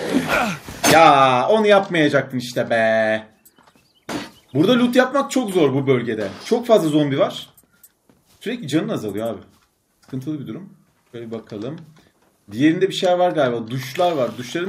Ya onu yapmayacaktın işte be. Burada loot yapmak çok zor bu bölgede. Çok fazla zombi var. Sürekli canın azalıyor abi. Sıkıntılı bir durum. Böyle bakalım. Diğerinde bir şey var galiba. Duşlar var. Duşları